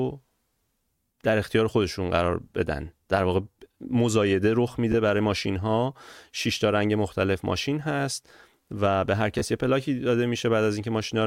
در اختیار خودشون قرار بدن در واقع مزایده رخ میده برای ماشین ها شش تا رنگ مختلف ماشین هست و به هر کسی پلاکی داده میشه بعد از اینکه ماشینا